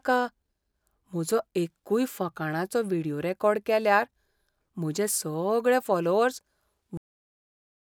ताका. म्हजो एक्कूय फकाणांचो व्हिडियो रेकॉर्ड केल्यार, म्हजे सगळे फॉलोअर्स